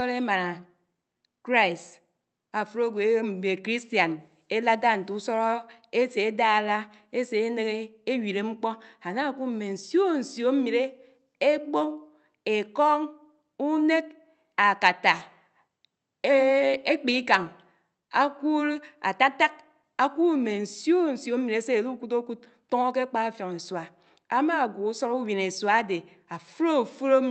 émáná Christ áfud ágwò mbiò krìstìán éládá ntù ùstróóó ésé dárá, ésé énéhé, éwìré mkpó, ánákad mmé nsiònsiò mmiré ékpò, ékóñ ùnék, ákátá, éééé ékpé ìkáñ átákták, ákùùd mmé nsiònsiò mmiré sé álùkùdòkùd tóñó ké ákpá áffioñ ìsuá, ámágwó ùsóró ùwiné ísuá ádé, áfurò áfurò